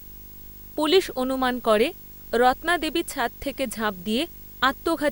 police অনুমান করে, রত্নাদেবী ছাদ থেকে ঝাঁপ দিয়ে আত্মঘাতী